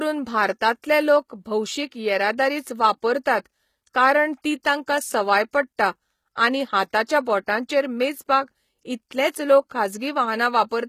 करून भारतांतले लोक भौशीक येरादारीच वापरतात कारण ती तांकां सवाय पडटा आनी हातांच्या बोटांचेर मेजपाक इतलेच लोक खाजगी वाहनां वापरतात